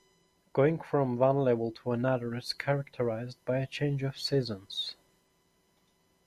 Going from one level to another is characterized by a change of seasons.